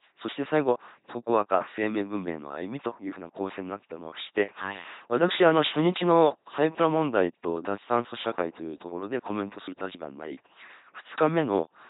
そして最後「床若生命文明の歩み」というふうな構成になってまして、はい、私あの初日のハイプラ問題と脱炭素社会というところでコメントする立場になり2日目の